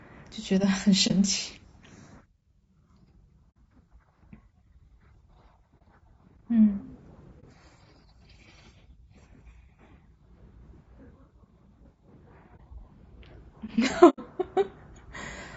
就觉得很神奇。嗯，